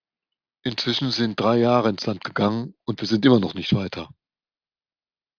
Inzwischen sind drei Jahre ins Land gegangen, und wir sind immer noch nicht weiter.